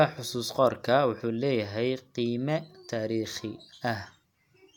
xusuus-qorka wuxuu leeyahay qiime taariikhi ah.